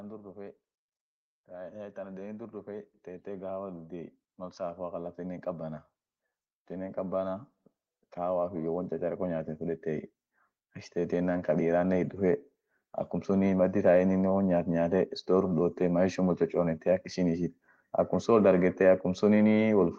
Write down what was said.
Northerniland dumii ishin won ishian